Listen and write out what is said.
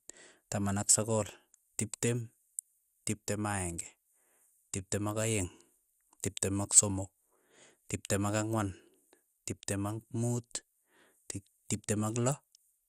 taman ak sogol, tiptem, tiptem ak aeng'e, tiptem ak aeng', tiptem ak somok, tiptem ak ang'wan, tiptem ak muut, tiptem ak loo,